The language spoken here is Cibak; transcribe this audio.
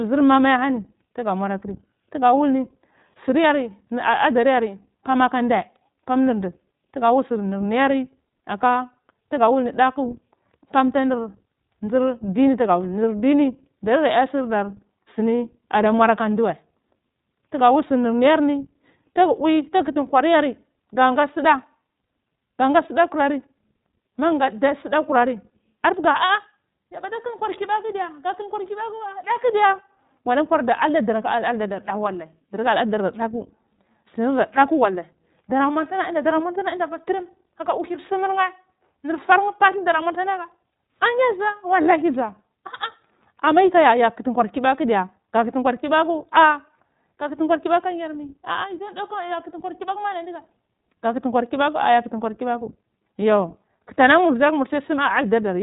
zurmama ma ahani tuga mwara kri tugada woi ni suryar air adaryare pam aka nhe pam nl tagada wul sur yar ni aka tugado wulni dhaku pum tanur nzur dini tuga du wula nor ɗzir dini dariya ɗa sur ɗar ava muara aka ndhi wai tuga wul sur niyar ni tugu pwi tugu kutu sor nkwar yar ga ngo suda nga ga sudo kurari magu ngo sudo kur ari orpae ga ha ya bata kul nkwar hib a teu diya gabata kuti nkwar hibahu wai a daku diya walai nkwa nda dordoku dirge halaght daku surdar daku diya walai dara muara nheh unda datu turum kaka uhir sumur nheh nor for nleh paldhu da anya da wolahi an ah ama yikam ya kti nkwar kibaku diya ga kuti nkwar kibaku a ya kuti nkwar hibuku mana ndugeh ga kutu nkwar hibahu a ya huti nkwar hibatec yo kuti alamor dza or mai soma adjudari